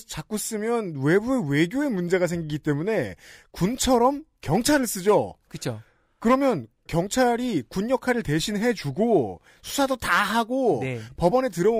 자꾸 쓰면 외부의 외교에 문제가 생기기 때문에 군처럼 경찰을 쓰죠. 그렇죠. 그러면 경찰이 군 역할을 대신 해주고 수사도 다 하고 네. 법원에